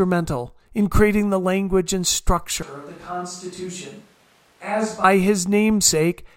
instrumental in creating the language and structure of the Constitution, as by his namesake,